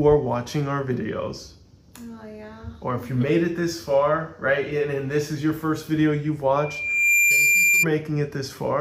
are watching our videos. Oh, yeah. Or if you made it this far, right, and, and this is your first video you've watched, thank you for making it this far.